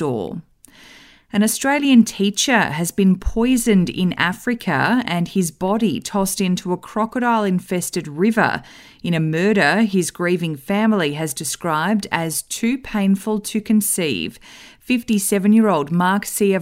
store. An Australian teacher has been poisoned in Africa and his body tossed into a crocodile infested river in a murder his grieving family has described as too painful to conceive. 57 year old Mark